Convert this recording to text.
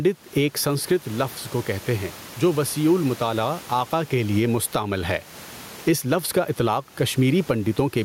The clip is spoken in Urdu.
پنڈت ایک سنسکرت لفظ کو کہتے ہیں جو وسیعُ المطالعہ آقا کے لیے مُستَعمَل ہے۔ اس لفظ کا اطلاق کشمیری پنڈتوں کے